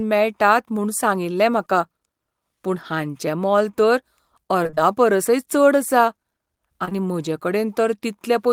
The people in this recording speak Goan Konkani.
मेळटात म्हूण सांगिल्लें म्हाका. पूण हांचें मोल तर अर्दापरसय चड आसा. आनी म्हजेकडेन तर तितले